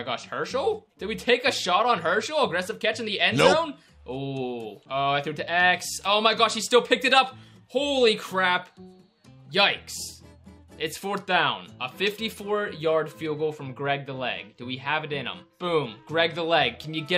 gosh, Herschel? Did we take a shot on Herschel? Aggressive catch in the end nope. zone? Oh, oh, I threw it to X. Oh my gosh, he still picked it up. Holy crap. Yikes. It's fourth down. A 54-yard field goal from Greg the Leg. Do we have it in him? Boom. Greg the Leg, can you get